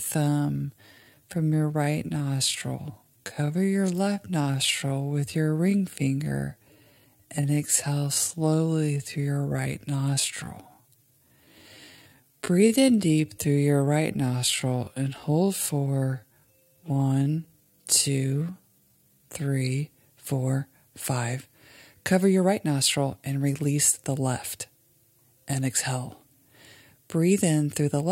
thumb from your right nostril, cover your left nostril with your ring finger and exhale slowly through your right nostril. Breathe in deep through your right nostril and hold for one, two, three, four, five. Cover your right nostril and release the left and exhale. Breathe in through the